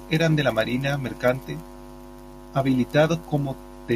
eran de la marina mercante, habilitados como